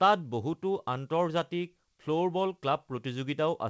তাত বহুতো আন্তৰ্জাতিক ফ্লোৰবল ক্লাব প্ৰতিযোগিতাও